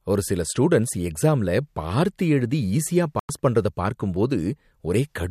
ஒரு சில ஸ்டூடண்ட்ஸ் எக்ஸாம்ல பார்த்து எழுதி ஈசியா பாஸ் பண்றத பார்க்கும் போது ஒரே